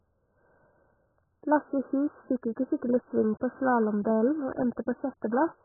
Lasse Kjus fikk ikke skikkelig sving på slalåmdelen, og endte på sjetteplass,